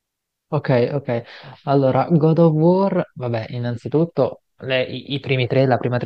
Ok, ok. Allora, God of War, vabbè, innanzitutto le- i, i primi tre, la prima